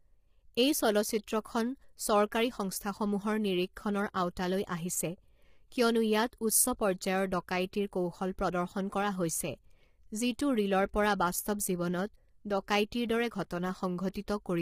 এই চলচ্চিত্ৰখন চৰকাৰী সংস্থাসমূহৰ নিৰীক্ষণৰ আওতালৈ আহিছে কিয়নো ইয়াত উচ্চ পৰ্যায়ৰ ডকাইতিৰ কৌশল প্ৰদৰ্শন কৰা হৈছে যিটো ৰিলৰ পৰা বাস্তৱ জীৱনত ডকাইতিৰ দৰে ঘটনা সংঘটিত